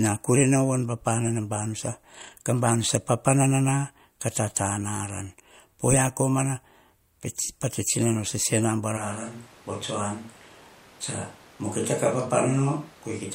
na kure no von pa banusa ka banusa panana ka tatana aran. Po komana patse tsinano sese na buuar pa aram, ba tso an, tsa mukai ta kapa pana no, oyia